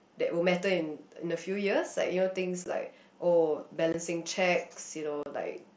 that will matter in in a few years like you know things like oh balancing cheques you know like